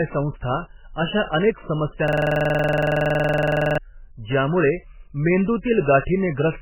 संस्था अशा अनेक समस्यांसाठी ज्यामुळे मेंदूतील गाठीने ग्रस्त